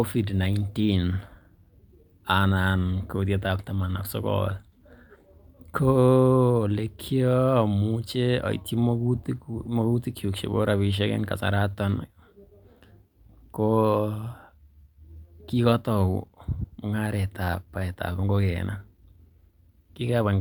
covid-19 anan kutiet ab taman ak sogol ko ole kiamuche oityi magutikyuk chebo rabishek en kasaratok ii ko kigotou mung'aret ab baetab ngokenik. Kigabai